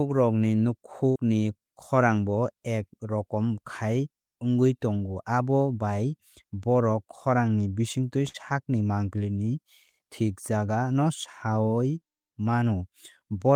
rokni nwkhukni khorangbo ek rokom khai wngwi tongo. Abo bai bohrok khorang ni bisingtwi sakni mangpili ni thik jaga no sawui mano.